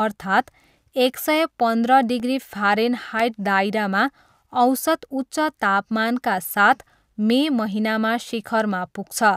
अर्थात् एक सय पन्ध्र डिग्री फ्यारेनहाइट दायरामा औसत उच्च तापमानका साथ मे महिनामा शिखरमा पुग्छ।